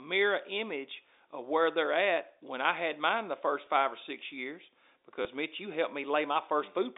mirror image of where they're at when i had mine the first five or six years because Mitch, you helped me lay my 1st mm-hmm. food